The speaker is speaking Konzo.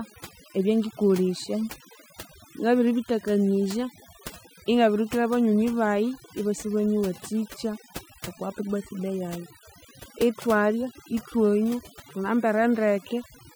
ebyangikolesya ngabiribithakanizya ingabirikira banyoni bayi ibasa ibanyiwathikya okwa happy birthday yayi. Ithwalya ithwanywa thunambere ndeke